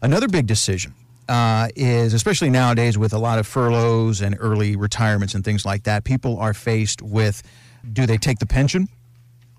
Another big decision uh, is, especially nowadays with a lot of furloughs and early retirements and things like that, people are faced with do they take the pension